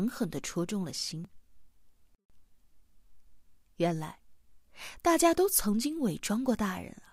狠的戳中了心。原来，大家都曾经伪装过大人啊！